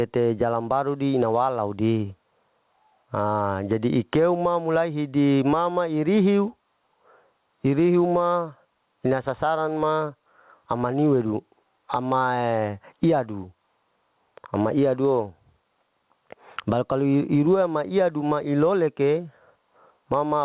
matete jalan baru di ina nawalau di, jadi ekeu ma mulai hidi ma ma irihiu, irihiu ma ina sasaran ma, ama niwedu ama iyadu, ama iyaduo baru kalu irua ma iyadu ma iloleke ma ma